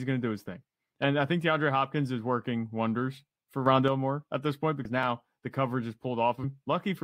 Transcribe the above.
going to do his thing. And I think DeAndre Hopkins is working wonders for Rondale Moore at this point because now the coverage is pulled off of him. Lucky for